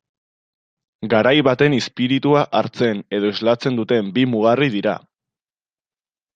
Garai baten izpiritua hartzen edo islatzen duten bi mugarri dira.